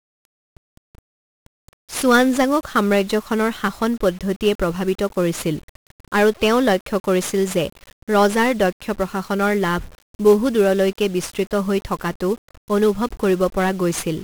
ছুৱানজাঙক সাম্ৰাজ্যখনৰ শাসন পদ্ধতিয়ে প্ৰভাৱিত কৰিছিল আৰু তেওঁ লক্ষ কৰিছিল যে ৰজাৰ দক্ষ প্ৰশাসনৰ লাভ বহু দূৰলৈকে বিস্তৃত হৈ থকাটো অনুভৱ কৰিব পৰা গৈছিল।